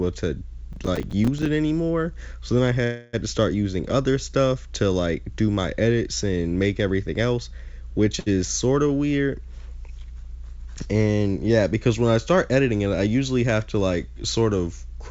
to like use it anymore. So then I had to start using other stuff to like do my edits and make everything else, which is sort of weird. And yeah, because when I start editing it, I usually have to like sort of